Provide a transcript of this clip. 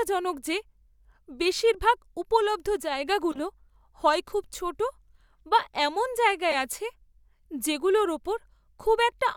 যে বেশিরভাগ উপলব্ধ জায়গাগুলো হয় খুব ছোট বা এমন জায়গায় আছে যেগুলোর উপর খুব একটা